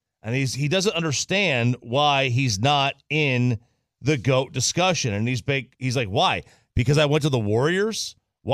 And he's he doesn't understand why he's not in the goat discussion. And he's big, he's like, "Why? Because I went to the Warriors?